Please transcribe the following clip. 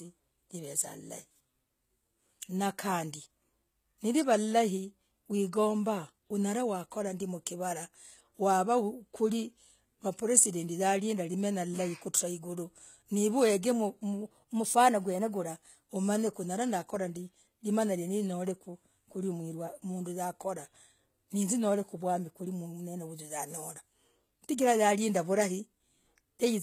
nivezah lilai na kandii livaa lilai wigombah unyalah wakorah ndii mkivarah wawawakwiri ma president niwalindah nimenyah lilai kutrah iguluu nihiv hueg mfano kwen gwalah umanye unyalah ndakora ndii limenyah hii niltleku kwiri mnduu yakorah hinz nyolekuu mwamii kuu huyuu naunyolah chigirah yanindah vulai yaizaa